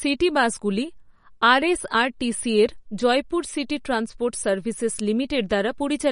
city বাসগুলি আরএসআরটিসিএর Jaipur city transport services limited দ্বারা পরিচালিত